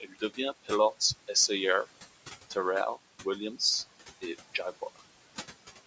il devient pilote essayeur Tyrrell, Williams et Jaguar.